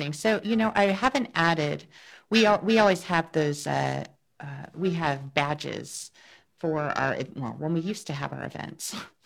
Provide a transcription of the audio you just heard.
So, you know, I haven't added, we, all, we always have those, uh, uh, we have badges for our, well, when we used to have our events.